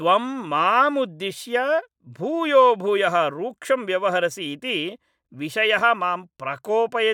त्वं माम् उद्दिश्य भूयोभूयः रूक्षं व्यवहरसि इति विषयः मां प्रकोपयति।